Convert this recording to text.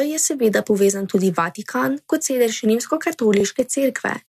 je seveda povezan tudi Vatikan kot sedež Rimskokatoliške cerkve.